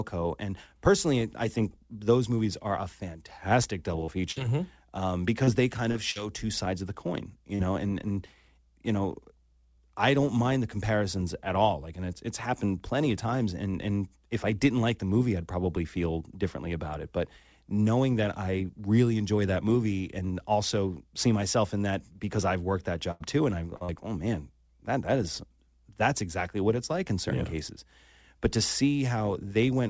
Belko. And personally, I think those movies are a fantastic double feature mm-hmm. um, because they kind of show two sides of the coin. You know, and and you know, I don't mind the comparisons at all. Like, and it's it's happened plenty of times. And and if I didn't like the movie, I'd probably feel differently about it. But knowing that I really enjoy that movie and also see myself in that because I've worked that job too. And I'm like, oh man, that that is that's exactly what it's like in certain yeah. cases. But to see how they went